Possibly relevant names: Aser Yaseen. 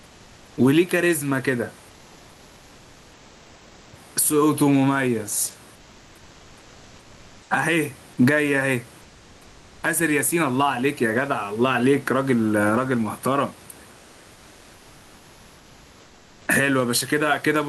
وليه كاريزما كده صوته مميز اهي جاي اهي آسر ياسين الله عليك يا جدع الله عليك راجل راجل محترم حلو يا باشا كده كده